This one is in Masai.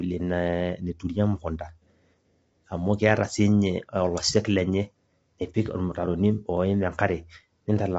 vile neturi emukunda, amu keeta sinye olosek lenye, nipik irmutaroni oim enkare,